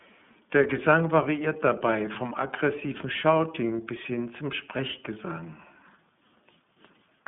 Der Gesang variierte dabei vom aggressiven Shouting bis hin zum Sprechgesang.